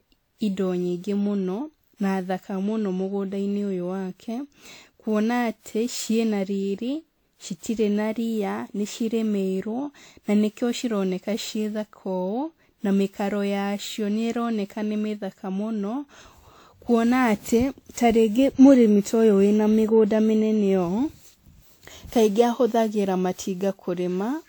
indo nyingĩ mũno, na thaka mũno mũgũnda-inĩ ũyũ wake, kuona atĩ ciĩna riri, citirĩ na ria, nĩcirĩmĩirwo, na nĩkĩo cironeka ciĩ thaka ũ, na mĩkaro yacio nĩroneka nĩ mĩthaka mũno, kuona atí, ta rĩngĩ mũrĩmi ta ũyũ wĩna mĩgũnda mĩnene ũũ, kaingí ahũthagĩra matinga kũrĩma,